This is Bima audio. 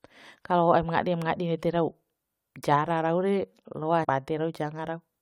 Kalo aim ngadi mngadi ede rau jara rau re loa bade rau janga rau